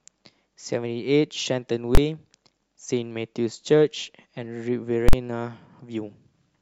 seventy eight Shenton Way Saint Matthew's Church and Riverina View